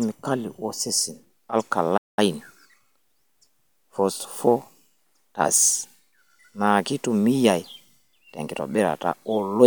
kemikali osesen e Alkaline phosphatase naa keitumiyai tenkitobirata ooloik